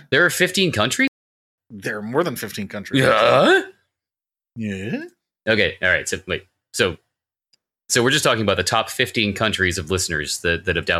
there are 15 countries. There are more than 15 countries. Yeah. Yeah. Okay. All right. So wait. So so we're just talking about the top 15 countries of listeners that, that have